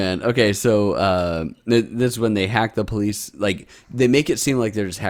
man. Okay, so uh, this is when they hack the police. Like they make it seem like they're just